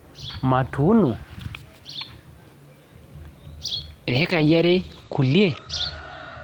matuuno ekai are kulie